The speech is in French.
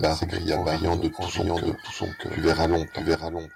s'écria Barbe en riant de tout son coeur, tu verras longtemps.